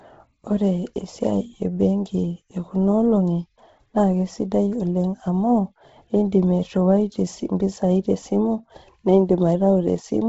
ore esiiai e benki e kuna olong;i naa kesidai oleng amu idim airiwai impisai te simu nidim airiwai